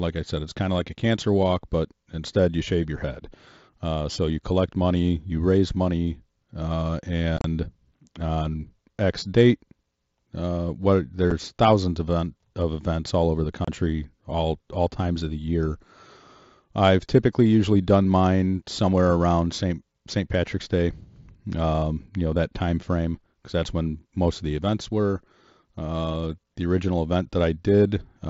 like I said, it's kind of like a cancer walk, but instead you shave your head. Uh, so you collect money, you raise money, uh, and on X date, uh, what there's thousands of, event, of events all over the country, all all times of the year. I've typically usually done mine somewhere around St. St. Patrick's Day, um, you know that time frame because that's when most of the events were. Uh, the original event that I did,